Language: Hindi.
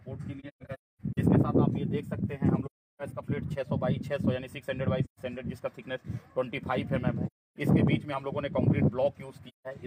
सपोर्ट के लिए लगाया जिसके साथ आप ये देख सकते हैं हम का प्लेट 600 सौ बाई छः यानी 600 हंड्रेड बाई सिक्स जिसका थिकनेस 25 फाइव एम है इसके बीच में हम लोगों ने कंक्रीट ब्लॉक यूज़ है